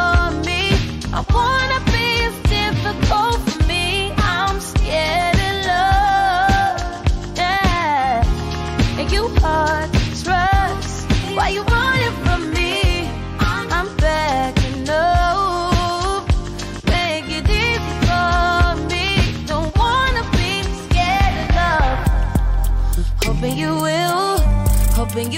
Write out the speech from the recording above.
Hoping you will, hoping